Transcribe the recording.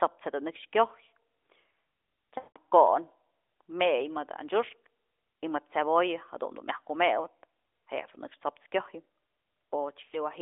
t'saps jedun nëkx kyojyë je'e kon mey mëdë anchyuxkë y mëd cebolla jadun myaj kumëwëp je'e dun nëkx t'saps kyojyëm o chile guajillo